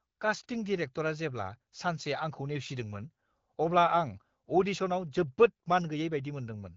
कास्टिं डिरेक्टरआ जेब्ला सानसे आंखौ नेवसिदोंमोन, अब्ला आं अ'डिशनाव जोबोद मानगैयै बायदि मोनदोंमोन!